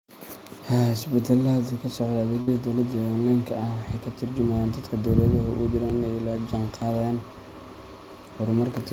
Isbeddelada hadda ka socda adeegyada dowladda ee online-ka ah waxay ka tarjumayaan dadaalka dowladuhu ugu jiraan in ay la jaanqaadaan horumarka